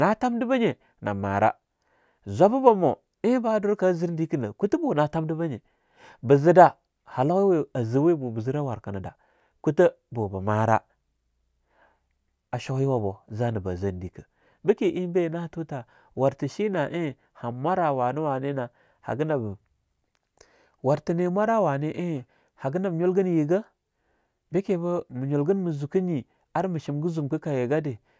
Na tamdiba nye nab marah, zwaba bamu eingh bah dur kah zir dekkinah na kutha bu na tamdiba nye. Be zida halawawe aziwe bo be zirah warkena dah kuta bo be mara, a shoyawa bu za nahba zan dike, beke einbe, na tuta wartha shina ein han mwara wane-wane na hagah nab... Warta ne mwara wane ein hagah nab nyulginyiga, bekebu me nyulgin me zuke nye ar ma shimga zumka kayi gada,